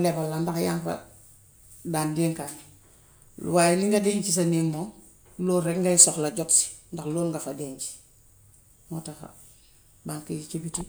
labal ndax yaaŋ fa daan dénkaane. Waaye li nga denc sa néeg moom lool rekk nga soxla jot si ndax lool nga fa denc. Moo tax bànk yi ci biti